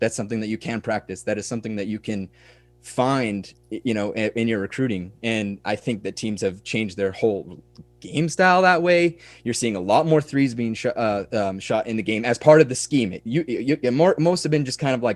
That's something that you can practice. That is something that you can find, you know, in, in your recruiting. And I think that teams have changed their whole game style that way. You're seeing a lot more threes being sh- uh, um, shot in the game as part of the scheme. It, you, you, you more, most have been just kind of like